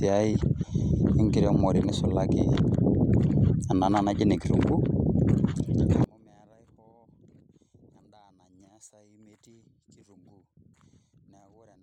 tesiai enkiremore neisulaki ena naji enekitunguu, amu meetai hoo endaa nainosayu metii kitunguu, neeku ore